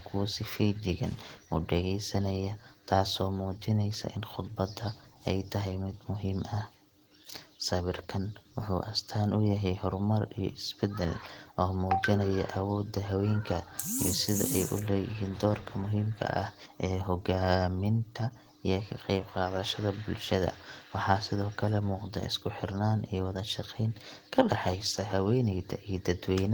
kuwo si feejigan u dhegeysanaya, taasoo muujinaysa in khudbadda ay tahay mid muhiim ah. Sawirkan wuxuu astaan u yahay horumar iyo isbeddel, oo muujinaya awoodda haweenka iyo sida ay u leeyihiin doorka muhiimka ah ee hoggaaminta iyo ka qaybqaadashada bulshada. Waxaa sidoo kale muuqda isku xirnaan iyo wada-shaqeyn ka dhexaysa haweeneyda iyo dadweynaha